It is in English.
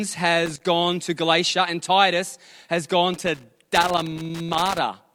has gone to Galatia, and Titus has gone to Dalmatia.